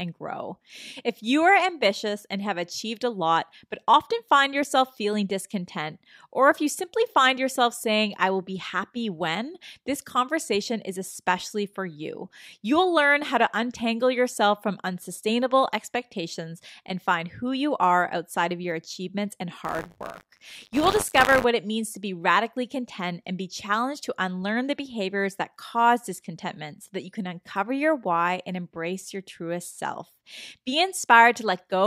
and grow. If you are ambitious and have achieved a lot, but often find yourself feeling discontent, or if you simply find yourself saying, I will be happy when, this conversation is especially for you. You'll learn how to untangle yourself from unsustainable expectations and find who you are outside of your achievements and hard work. You will discover what it means to be radically content and be challenged to unlearn the behaviors that cause discontentment so that you can uncover your why and embrace your truest self. Be inspired to let go